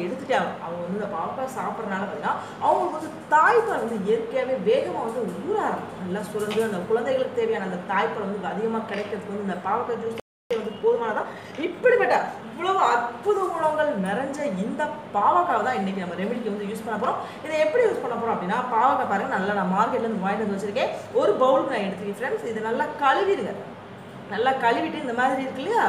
எடுத்துகிட்டே ஆகும் அவங்க வந்து இந்த பாவக்காய் சாப்பிட்றனால பார்த்தீங்கன்னா அவங்களுக்கு வந்து தாய்ப்பால் வந்து இயற்கையாகவே வேகமாக வந்து ஊற ஆரம்பிக்கும் நல்லா சுரந்து அந்த குழந்தைகளுக்கு தேவையான அந்த தாய்ப்பால் வந்து அதிகமாக கிடைக்கிறதுக்கு வந்து இந்த பாவக்காய் ஜூஸே வந்து போதுமானதான் இப்படிப்பட்ட இவ்வளவு அற்புத குணங்கள் நிறைஞ்ச இந்த பாவக்காவை தான் இன்றைக்கி நம்ம ரெமெடிக்கு வந்து யூஸ் பண்ண போகிறோம் இதை எப்படி யூஸ் பண்ண போகிறோம் அப்படின்னா பாவக்காய் பாருங்கள் நல்லா நான் மார்க்கெட்லேருந்து வாங்கிட்டு வந்து வச்சுருக்கேன் ஒரு பவுலுக்கு நான் எடுத்துருக்கேன் ஃப்ரெண்ட்ஸ் இது நல்லா கழுவிடுங்க நல்லா கழுவிட்டு இந்த மாதிரி இருக்கு இல்லையா